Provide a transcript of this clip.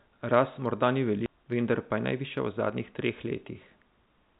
Rast morda ni velika, vendar pa je najvišja v zadnjih treh letih.